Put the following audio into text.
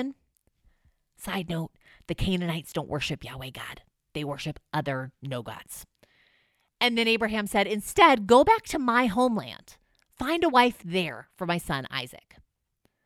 Side note the Canaanites don't worship Yahweh God, they worship other no gods. And then Abraham said, Instead, go back to my homeland. Find a wife there for my son Isaac.